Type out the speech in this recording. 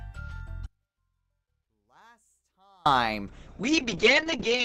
time, we began the